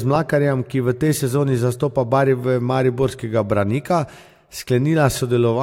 z Mlakarjem, ki v tej sezoni zastopa barve mariborskega Branika, sklenila sodelovanje